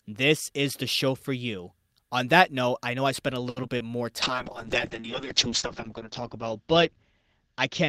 this is the show for you on that note, I know I spent a little bit more time on that than the other two stuff that I'm going to talk about, but I can't